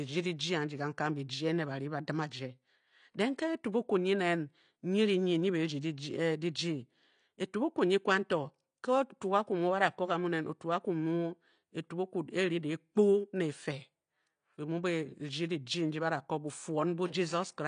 rdi dijii andi kangkang biji jyeng ne ba ri ba dim ajie then nke etugukwu nyi nen nyirinyi nyi beh-rdi dijii. etugukwu nyi kwan to. ke otukakitu mu ba da ko gamu nen otukakwu mu. etugukwu e-ri dehkpoo ne efe byi mu bi rdi dijii nki ba da ko nen bufuon mbu jisos